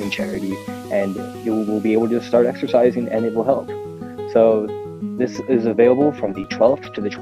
charity, and you will be able to start exercising, and it will help. So this is available from the 12th to the